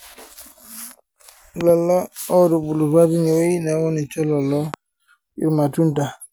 Lelo otubulutua tenewuei . Neaku ninche lelo irmatunda,